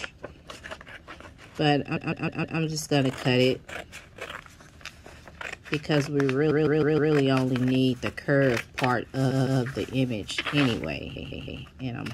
But I'm just going to cut it because we really only need the curved part of the image anyway. And I'm